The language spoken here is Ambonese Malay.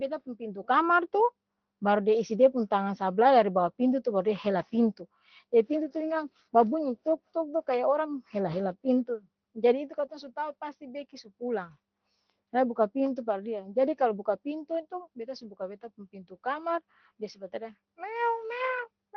beta pung pintu kamar tu, baru dia isi dia pung tangang sabla dari bawa pintu tu baru dia hela pintu, e pintu tu ini kan babunyi tuk tuk tuk kaya orang hela-hela pintu, jadi itu katong su tau pasti beki su pulang, la buka pintu par dia, jadi kalo buka pintu itu, beta su buka beta pung pintu kamar, dia su bataria meoong meoong